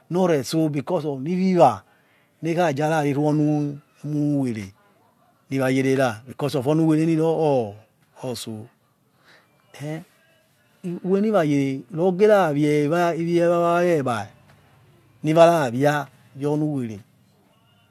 Nor reso because of miwiwia nekhazara kherue ini wayera becase of onuweri niror otso then who were nowa yere rogera wie ewiawa egbai ni wa ravia yonnu we